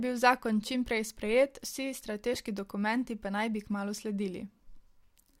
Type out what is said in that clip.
bil zakon čim prej sprejet, vsi strateški dokumenti pa naj bi kmalu sledili.